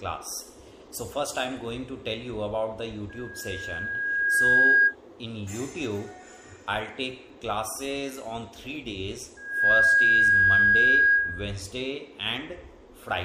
class so first i'm going to tell you about the youtube session so in youtube i'll take classes on three days first is monday wednesday and friday